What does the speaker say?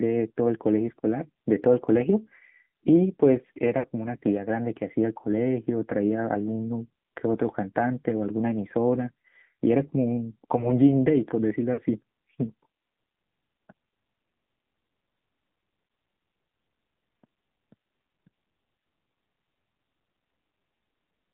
de todo el colegio escolar, de todo el colegio. Y pues era como una actividad grande que hacía el colegio, traía alguno que otro cantante o alguna emisora. Y era como un, como un Gym Day, por decirlo así.